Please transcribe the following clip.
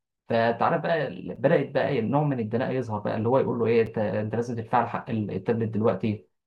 فانت عارف بقى ال- بدات بقى ايه نوع من الدناء يظهر بقى اللي هو يقول له ايه انت انت لازم تدفع لي حق ال- التابلت دلوقتي